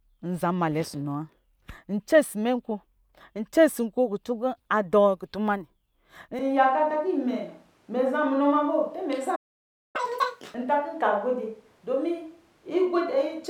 nzo nmalɔ ɔsɔ nɔ lo ncɛ si nko kutun kɔ adɔɔ kutunɛ nyaka takɔ imɛ mɛ zan munɔ ma bo tɛmɛ za me beni cɛnɛ nka gwede domi